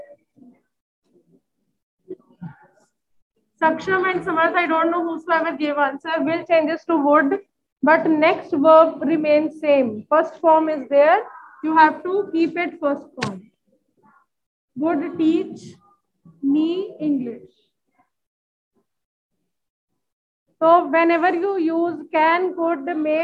Saksham and Samarth, I don't know whosoever gave answer. Will changes to would but next verb remains same. First form is there. You have to keep it first form. Would teach me English. So whenever you use can, could, may,